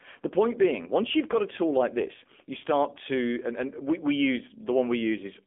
the point being once you've got a tool like this you start to and, and we, we use the one we use is